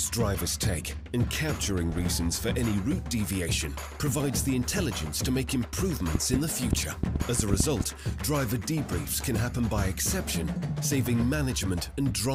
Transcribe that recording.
drivers take and capturing reasons for any route deviation provides the intelligence to make improvements in the future. As a result, driver debriefs can happen by exception, saving management and